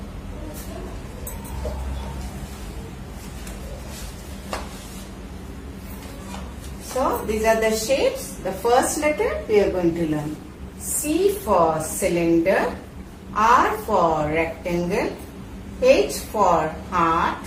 so these are the shapes the first letter we are going to learn c for cylinder r for rectangle H for heart,